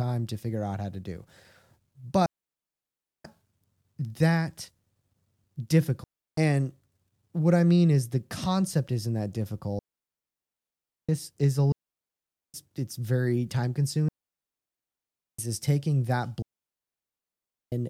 time to figure out how to do, but not that difficult. And what I mean is the concept isn't that difficult. practice is a little It's it's very time consuming, is is taking that and